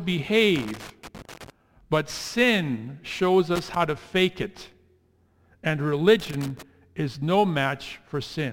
behave but sin shows us how to fake it, and religion is no match for sin.